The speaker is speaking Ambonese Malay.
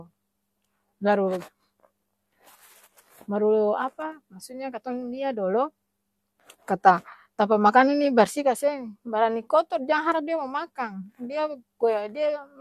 baru baru apa? Maksutnya katong lia dolo, kata tampa makanang ni barsi ka seng? Barani kotor, jang harap dia mo makang, dia dia-meong.